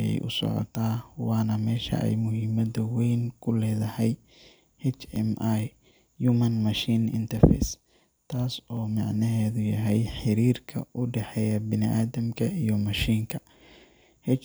ayay u socotaa, waana meesha ay muhiimad weyn ku leedahay HMI (Human-Machine Interface), taas oo macnaheedu yahay xiriirka u dhexeeya bini’aadamka iyo mashiinka.